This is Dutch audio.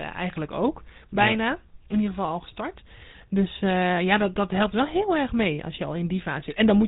eh, eigenlijk ook. Bijna. In ieder geval al gestart. Dus ja, dat, dat helpt wel heel erg mee als je al in die fase zit. En dan moet